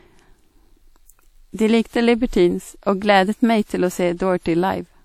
De likte Libertines, og gledet meg til å se Doherty live.